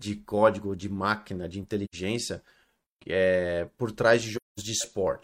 de código, de máquina, de inteligência é, por trás de jogos de esporte.